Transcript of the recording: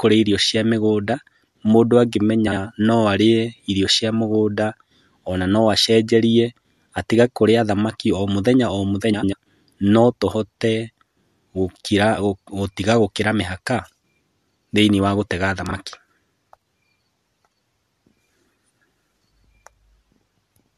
kũrĩ iro cia mĩgũnda, mũndũ angĩmenya no arĩe irio cia mũgũnda, ona no acenjerie, atige kũrĩa thamaki o mũthenya o mũthenya, no tũhote gũkira gũtiga gũkĩra mĩhaka, thĩiniĩ wa gũtega thamaki. Pause